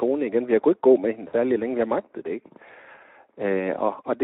kone igen, Vi har kunnet ikke gå med hende særlig længe, har magtede det ikke. Øh, og, og